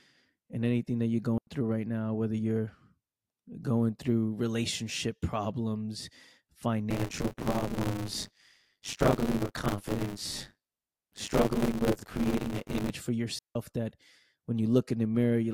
and anything that you're going through right now, whether you're going through relationship problems, financial problems, struggling with confidence, struggling with creating an image for yourself that when you look in the mirror, you're